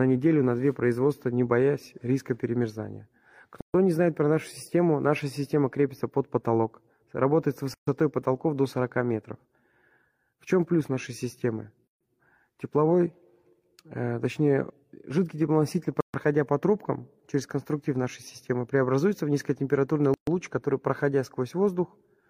неделю, на две производства, не боясь риска перемерзания. Кто не знает про нашу систему, наша система крепится под потолок. Работает с высотой потолков до 40 метров. В чем плюс нашей системы? Тепловой, э, точнее Жидкий теплоноситель, проходя по трубкам через конструктив нашей системы, преобразуется в низкотемпературный луч, который, проходя сквозь воздух,